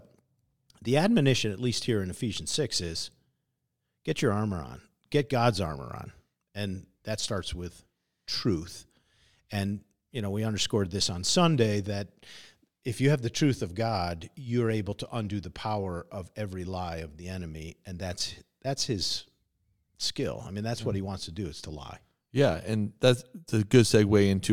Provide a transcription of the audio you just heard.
the admonition, at least here in Ephesians six, is get your armor on, get God's armor on, and that starts with truth. And you know, we underscored this on Sunday that if you have the truth of God, you're able to undo the power of every lie of the enemy, and that's that's his skill. I mean, that's yeah. what he mm-hmm. wants to do is to lie. Yeah, and that's a good segue into